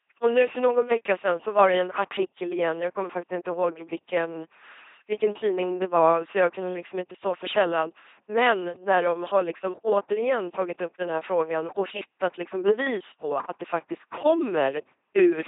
Och nu för någon vecka sedan så var det en artikel igen, jag kommer faktiskt inte ihåg vilken, vilken tidning det var så jag kan liksom inte stå för källan. Men där de har liksom återigen tagit upp den här frågan och hittat liksom bevis på att det faktiskt kommer ur